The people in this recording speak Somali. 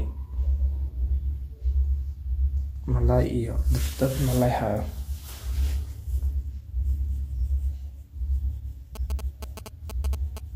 Malaya iyo .